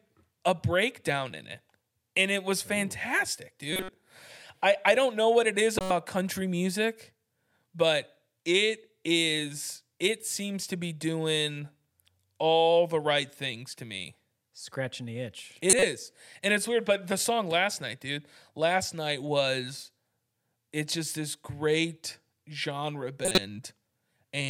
a breakdown in it. And it was fantastic, dude. I, I don't know what it is about country music, but it is, it seems to be doing all the right things to me. Scratching the itch. It is. And it's weird, but the song last night, dude, last night was it's just this great genre bend